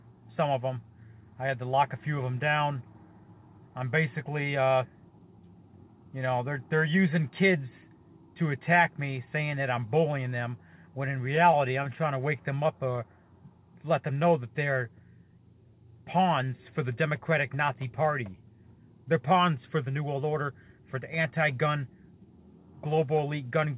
some of them. I had to lock a few of them down. I'm basically, uh, you know, they're, they're using kids to attack me, saying that I'm bullying them, when in reality, I'm trying to wake them up or uh, let them know that they're pawns for the Democratic Nazi Party. They're pawns for the New World Order, for the anti-gun, global elite gun